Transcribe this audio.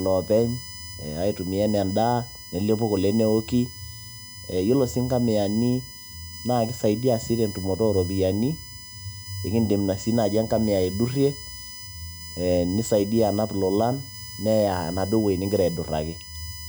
iloopeny aitumiyia enaa endaa nelepu kule neoki ee yiolo sii nkamiyani naa kisaidia sii tentumoto ooropiyiani ekindim sii naaji enkamiya aidurrie nisaidia anap ilolan neya enaduo wueji ningira aidurraki.